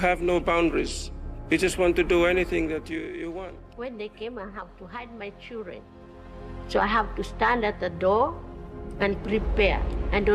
have no boundaries. You just want to do anything that you, you want. When they came, I have to hide my children. So I have to stand at the door and prepare. and